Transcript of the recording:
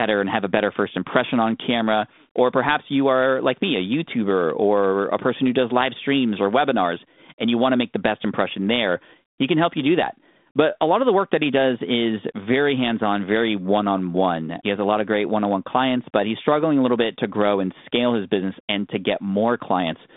better and have a better first impression on camera, or perhaps you are like me, a YouTuber or a person who does live streams or webinars and you want to make the best impression there, he can help you do that. But a lot of the work that he does is very hands on, very one on one. He has a lot of great one on one clients, but he's struggling a little bit to grow and scale his business and to get more clients.